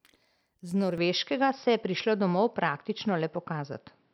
Z Norveškega se je prišla domov praktično le pokazat.